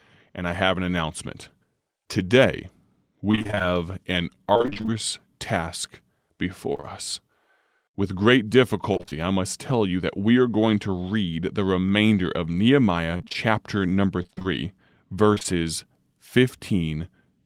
and I have an announcement. Today, we have an arduous task before us. With great difficulty, I must tell you that we are going to read the remainder of Nehemiah chapter number 3, verses 15